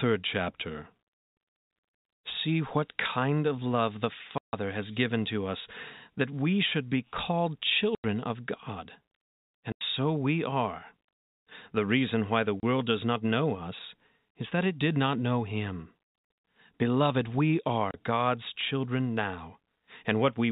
third chapter. See what kind of love the Father has given to us, that we should be called children of God. And so we are. The reason why the world does not know us is that it did not know Him. Beloved, we are God's children now, and what we